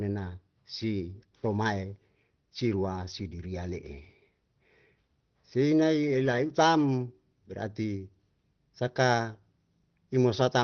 anena si tomae si ruasi diria le'e sei nae i elaeutam berati saka himosa tam